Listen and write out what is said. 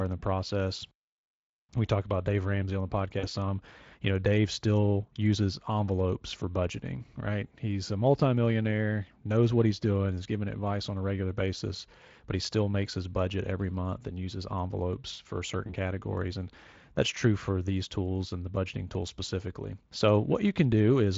in the process. We talk about Dave Ramsey on the podcast some. You know, Dave still uses envelopes for budgeting, right? He's a multimillionaire, knows what he's doing, is giving advice on a regular basis, but he still makes his budget every month and uses envelopes for certain categories. And that's true for these tools and the budgeting tool specifically. So, what you can do is